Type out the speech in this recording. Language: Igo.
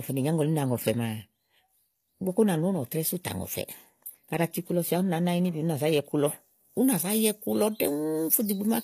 nɔ̀fɛ̀ ìnyáŋòlí na nɔ̀fɛ̀ màa igbɔ úna nù òwò sú ù tà ŋɔ̀fɛ̀ kàɖi à tu iku lɔ si aɖu ù nà nányi zàa ya iku lɔ ú nã zá ya iku lɔ ɖɛ́ɛ nú fò dò ìgbè màa